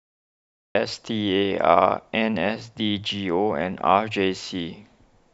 S T A R N S D G O and R J C